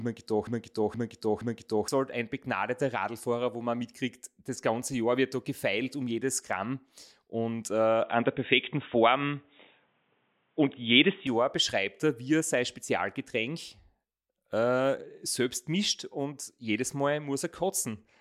immer Betzold, ein begnadeter Radlfahrer, wo man mitkriegt, das ganze Jahr wird da gefeilt um jedes Gramm und äh, an der perfekten Form. Und jedes Jahr beschreibt er, wie er sein Spezialgetränk äh, selbst mischt und jedes Mal muss er kotzen.